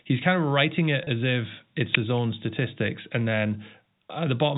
he's kind of writing it as if it's his own statistics, and then at the bottom